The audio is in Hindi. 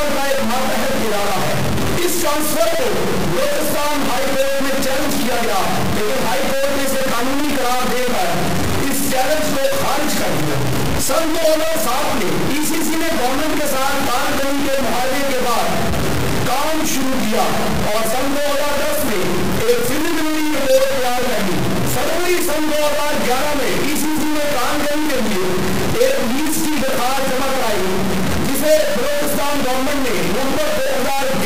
का एक मातहत इदारा है इस ट्रांसफर को बलोचिस्तान हाई कोर्ट में चैलेंज किया गया लेकिन हाई कोर्ट ने इसे कानूनी करार देकर इस चैलेंज को खारिज कर दिया सन 2007 में पीसीसी ने गवर्नमेंट के साथ कानकनी के मुहिदे के बाद काम शुरू किया और सन 2010 में एक फिजिबिलिटी रिपोर्ट तैयार कर ली फरवरी सन 2011 में टीसीसी ने कानकनी के लिए एक लीज की दरखास्त जमा कराई जिसे बलूचिस्तान गवर्नमेंट ने नवंबर 2011